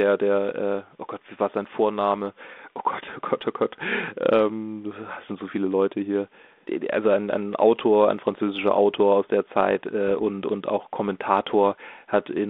der, der, äh, oh Gott, wie war sein Vorname? Oh Gott, oh Gott, oh Gott. Ähm, das sind so viele Leute hier also ein, ein, Autor, ein französischer Autor aus der Zeit äh, und, und auch Kommentator hat in